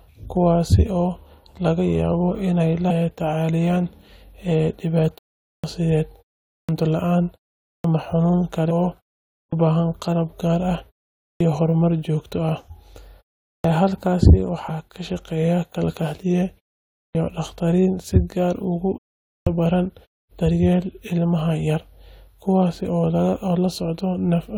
kuwaas oo laga yaabo inay la tacaalayaan dhibaatooyin neefsiyeed, cunto la'aan, ama xanuunno kale oo u baahan qalab gaar ah iyo kormeer joogto ah. Halkaas waxa ka shaqeeya kalkaaliyeyaal iyo dhakhaatiir si gaar ah ugu tababaran daryeelka ilmaha yar, kuwaas oo